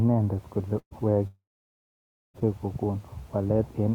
inendet kole weket kokon walet eng